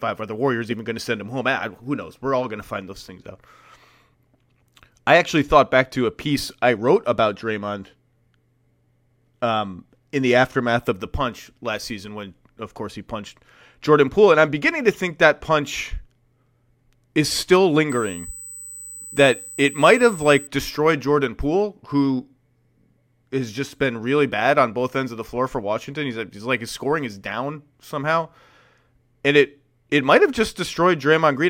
Are the Warriors even going to send him home? I, ah, who knows? We're all going to find those things out. I actually thought back to a piece I wrote about Draymond um, in the aftermath of the punch last season when, of course, he punched Jordan Poole. And I'm beginning to think that punch is still lingering that it might have like destroyed Jordan Poole, who has just been really bad on both ends of the floor for Washington. He's, he's like his scoring is down somehow, and it it might have just destroyed Draymond Green.